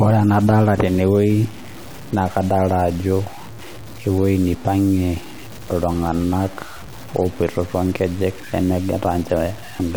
koree enadolita tene naa ewueji naipaingie iltunganak too nkejek lemeata ninche